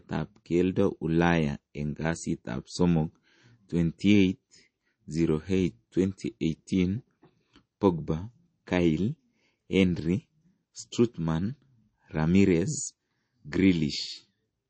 ab keldo Ulaya en kasit ab somok 28.08.2018:Pogba, Cahill, Henry, Strootman, Ramires, Grealish.